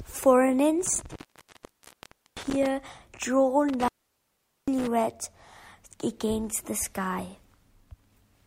For an instant Pierre drawn silhouette against the sky.